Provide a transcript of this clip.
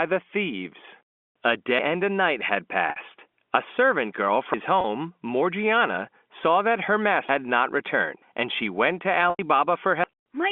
the thieves. A day and a night had passed. A servant girl from his home, Morgiana, saw that her master had not returned, and she went to Alibaba for help. My